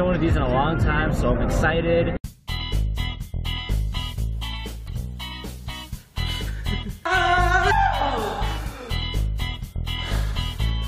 one of these in a long time so I'm excited